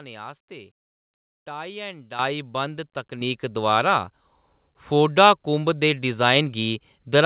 आस्तै tie and dye बंध तकनीक द्वारा, फोडा कुंभ दे डिजाइन गी